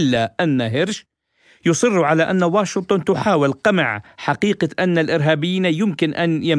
إلا أن هيرش يصر على أن واشنطن تحاول قمع حقيقة أن الإرهابيين يمكن أن